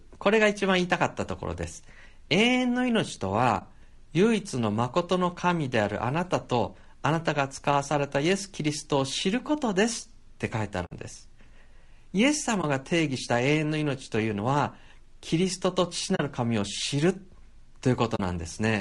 これが一番言いたかったところです。永遠の命とは唯一の誠の神であるあなたとあなたが使わされたイエス・キリストを知ることですって書いてあるんです。イエス様が定義した永遠の命というのはキリストと父なる神を知るということなんですね。